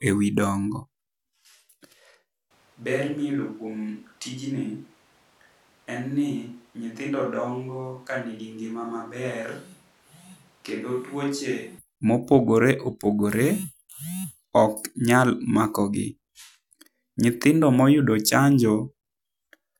e wi dongo. Ber mi iyudo kuom tijni en ni nyithindo dongo ka ni gi ngima ma ber kendo tuoche ma opogore opogore ok nyal mako gi. Nyithindo ma oyudo chanjo